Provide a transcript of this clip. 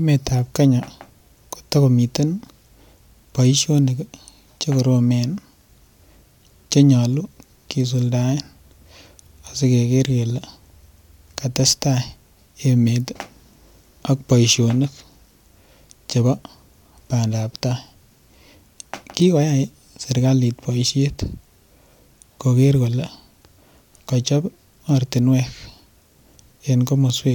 Emetab Kenya kotakomiten boisionik Che koromen Che nyolu kisuldaen asi keger kele katestai emet ak boisionik chebo bandap tai kigoyai serkalit boisiet koger kole kochob ortinwek en komoswek